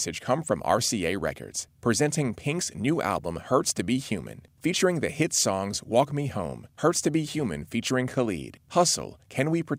message come from RCA Records, presenting Pink's new album Hurts to Be Human, featuring the hit songs Walk Me Home, Hurts to Be Human featuring Khalid, Hustle, Can We